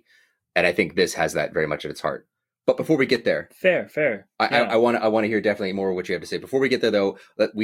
And I think this has that very much at its heart. But before we get there, fair, fair. I want I want to hear definitely more what you have to say. Before we get there, though, we